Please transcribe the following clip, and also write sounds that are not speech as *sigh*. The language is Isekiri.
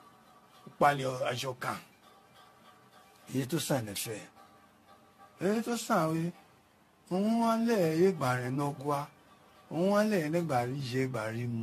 *noise* ukpale aja okan *noise* ireye tosan owun ene fe *noise* ireye to san we owun re wa leghe eye gba ren ni ogha *noise* owun re wa legjer ene ri je gba ni